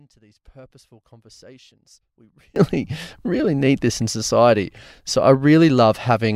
into really, really need this in society. So I really love having